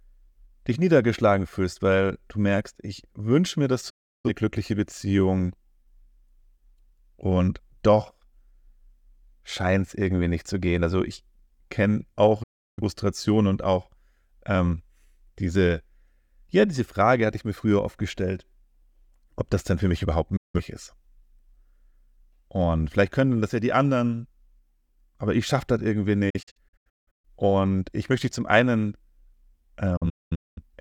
dich niedergeschlagen fühlst, weil du merkst, ich wünsche mir das so eine glückliche Beziehung. Und doch scheint es irgendwie nicht zu gehen. Also ich kenne auch Frustration und auch ähm, diese, ja, diese Frage hatte ich mir früher oft gestellt, ob das denn für mich überhaupt möglich ist. Und vielleicht können das ja die anderen, aber ich schaffe das irgendwie nicht. Und ich möchte dich zum einen ähm,